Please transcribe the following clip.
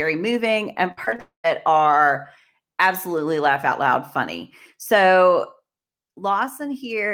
very moving and parts it are absolutely laugh out loud funny. So Lawson here